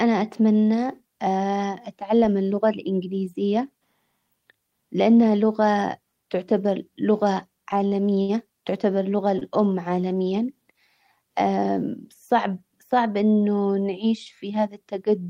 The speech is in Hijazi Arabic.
انا اتمنى اتعلم اللغة الانجليزية. لانها لغة تعتبر لغة عالمية. تعتبر لغة الام عالميا. صعب صعب انه نعيش في هذا التجدم